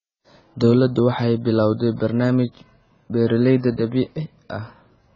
Dawladdu waxay bilawday barnaamij beeralayda dabiiciga ah.